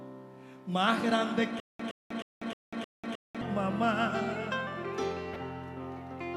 más grande mamá.